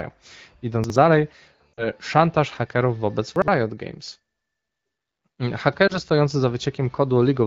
Idąc dalej, szantaż hakerów wobec Riot Games. Mm, hakerzy stojący za wyciekiem kodu League